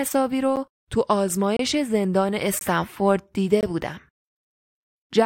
تصاویر رو تو آزمایش زندان استنفورد دیده بودم.